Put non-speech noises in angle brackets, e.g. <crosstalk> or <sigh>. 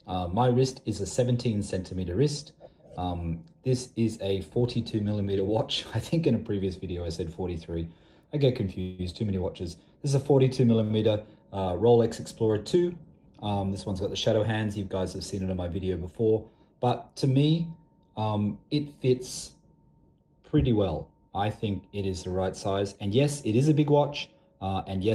Uh, my wrist is a 17 centimeter wrist. Um, this is a 42 millimeter watch. <laughs> I think in a previous video I said 43. I get confused, too many watches. This is a 42 millimeter uh, Rolex Explorer 2. Um, this one's got the shadow hands. You guys have seen it in my video before. But to me, um, it fits pretty well. I think it is the right size. And yes, it is a big watch. Uh, and yes,